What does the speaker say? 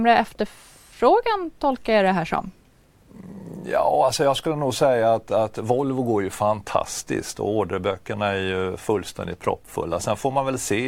efterfrågan tolkar jag det här som. Ja, alltså jag skulle nog säga att, att Volvo går ju fantastiskt och orderböckerna är ju fullständigt proppfulla. Sen får man väl se